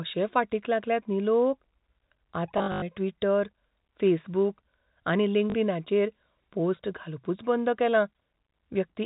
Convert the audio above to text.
अशे फाटीक लागल्यात न्ही लोक, आतां हांवें ट्विटर, फेसबूक आनी लिंक्डइनाचेर पोस्ट घालपूच बंद केलां. व्यक्ती